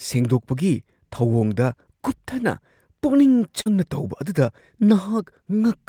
ꯁꯦꯡꯗꯣꯛꯄꯒꯤ ꯊꯧꯑꯣꯡꯗ ꯀꯨꯞꯊꯅ ꯄꯨꯛꯅꯤꯡ ꯆꯪꯅ ꯇꯧꯕ ꯑꯗꯨꯗ ꯅꯍꯥꯛ ꯉꯛꯀꯅꯤ